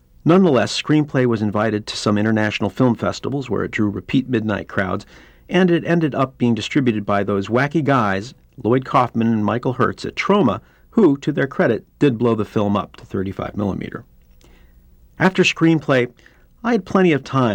Nonetheless, Screenplay was invited to some international film festivals where it drew repeat midnight crowds, and it ended up being distributed by those wacky guys, Lloyd Kaufman and Michael Herz at Troma, who, to their credit, did blow the film up to 35 millimeter. After Screenplay, I had plenty of time